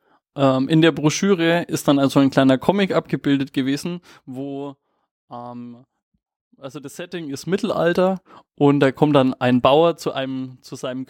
Ähm, in der Broschüre ist dann also ein kleiner Comic abgebildet gewesen, wo ähm, also das Setting ist Mittelalter und da kommt dann ein Bauer zu einem zu seinem